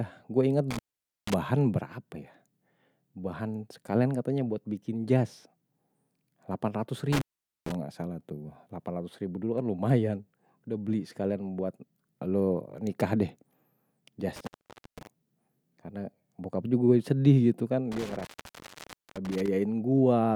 dah. Gue ingat bahan berapa ya. Bahan sekalian katanya buat bikin jas. delapan ratus gak salah tuh. delapan ratus ribu dulu kan lumayan. Udah beli sekalian buat lo nikah deh jasnya Karena bokap gue sedih gitu kan. biayain gue